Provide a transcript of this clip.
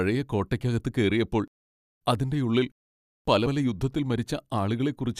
പഴയ കോട്ടയ്ക്കകത്ത് കേറിയപ്പോൾ അതിന്റെയുള്ളിൽ പല പല യുദ്ധത്തിൽ മരിച്ച ആളുകളെക്കുറിച്ചോർത്ത്